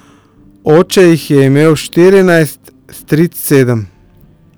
Oče jih je imel štirinajst, stric sedem.